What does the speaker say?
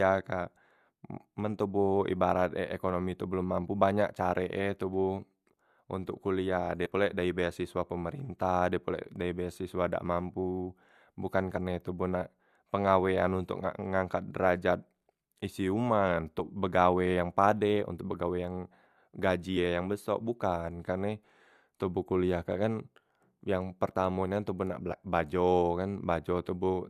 kak, men toboh ibarat e ekonomi tu belom mampu banyak carek e toboh ontok koliah de pulek dayi beasiswa pemerintah de pulek dayi beasiswa dak mampu, bokan karne toboh nak pengawean ontok nak nga ngangkat derajat isi umah ontok begawe e yang padek, ontok begawe yang gaji e yang besok bukan, karne toboh kuliah kak kan yang pertamo nian toboh nak bela belajo belajo toboh